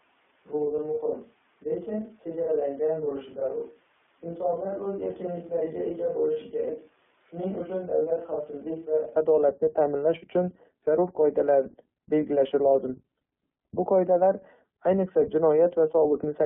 roli muhim, lekin chegaralangan bo‘lishi zarur. Insonlar o‘z erkinliklariga ega bo‘lishi kerak, shuning uchun davlat xavfsizlik va adolatni ta'minlash uchun zarur qoidalar belgilashi lozim. Bu qoidalar, ayniqsa, jinoyat va sog‘liqni